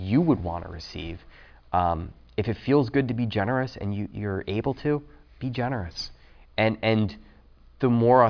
you would want to receive. Um, if it feels good to be generous and you, you're able to, be generous. And, and the more